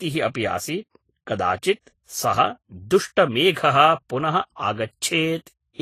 भीतिःअपि आसीत्, कदाचित् सः दुष्टमेघः पुनः आगच्छेत्